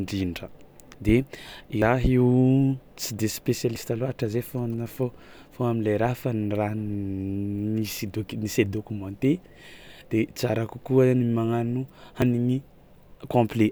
indrindra de i raha io tsy de spesialista loatra zahay fao na fao fao am'le raha fa ny raha ni-se docu- ni-se documenter de tsara kokoa ny magnano hanigny complet